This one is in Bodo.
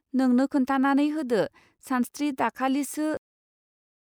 नोंनो खोन्थानानै होदो सानस्त्रि दाखालिसो